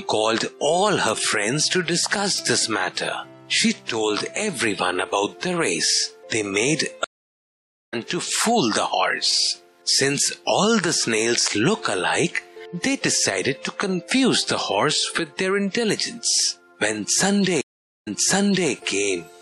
called all her friends to discuss this matter. She told everyone about the race. They made to fool the horse. Since all the snails look alike, they decided to confuse the horse with their intelligence. When Sunday came,